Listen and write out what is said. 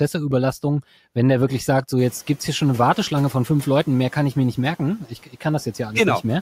Prozessorüberlastung, wenn der wirklich sagt, so jetzt gibt es hier schon eine Warteschlange von fünf Leuten, mehr kann ich mir nicht merken, ich, ich kann das jetzt ja alles genau. nicht mehr.